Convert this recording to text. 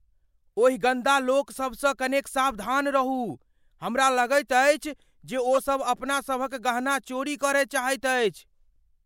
ओहि गन्दा लोक सभसँ कनेक सावधान रहू। हमरा लगैत अछि जे ओ सभ अपना सभक गहना चोरी करय चाहैत अछि।